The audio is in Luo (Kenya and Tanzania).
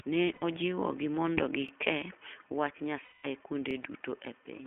Ne ojiwo gi mondo gi ke wach Nyasaye kuonde duto e piny.